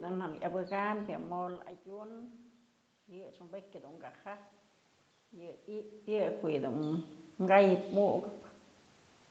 dun jawë abyëkam yë mole adyun, yëch mëbyë dun ka jajpyë yë i'ipyë yë ko'o yë dun kayëp mukëp.